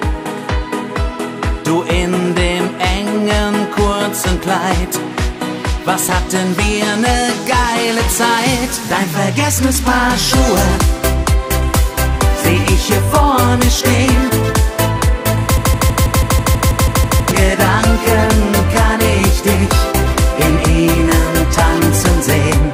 Du in dem engen kurzen Kleid, was hatten wir ne geile Zeit? Dein vergessenes Paar Schuhe.